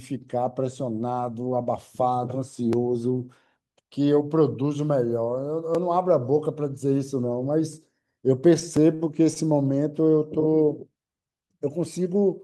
ficar pressionado, abafado, ansioso. que eu produzo melhor. Eu, eu não abro a boca para dizer isso, não, mas eu percebo que esse momento eu tô, eu consigo,